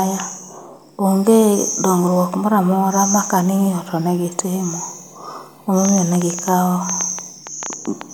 onge dongruok moramora ma ka ning'iyo to ne gitimo, emomiyo ne gikawo